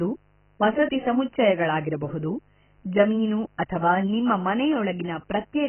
ವಸತಿ ಸಮುಚ್ಚಯಗಳಾಗಿರಬಹುದು, ಜಮೀನು ಅಥವಾ ನಿಮ್ಮ ಮನೆಯೊಳಗಿನ ಪ್ರತ್ಯೇಕ